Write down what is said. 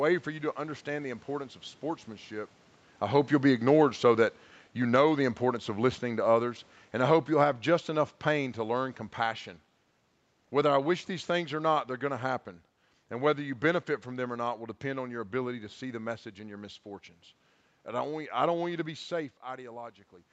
way for you to understand the importance of sportsmanship. I hope you'll be ignored so that you know the importance of listening to others, and I hope you'll have just enough pain to learn compassion. Whether I wish these things or not, they're going to happen. And whether you benefit from them or not will depend on your ability to see the message in your misfortunes. And I, want, I don't want you to be safe ideologically.